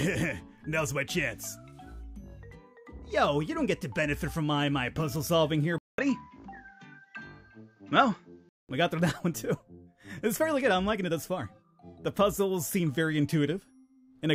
Now's my chance. Yo, you don't get to benefit from my, my puzzle solving here, buddy. Well, we got through that one too. It's fairly good, I'm liking it thus far. The puzzles seem very intuitive, and